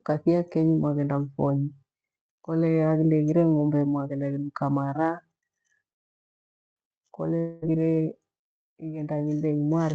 ukathia kenyi mwaghenda mfonyi kole haghire ng’umbe mwaghenda igheduka mara kole haghire ighenda ng’indenyi